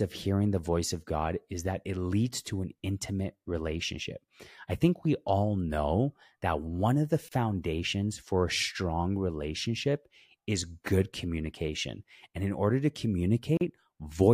of hearing the voice of God is that it leads to an intimate relationship. I think we all know that one of the foundations for a strong relationship is good communication. And in order to communicate,